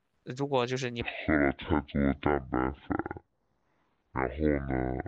如果就是你喝了太多蛋白粉，然后呢，